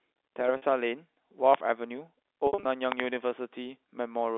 Terrasse Lane Wharf Avenue Old Nanyang University Memorial